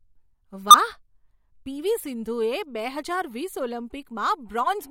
વાહ, પીવી સિંધુએ બે હજાર વીસ ઓલિમ્પિકમાં બ્રોન્ઝ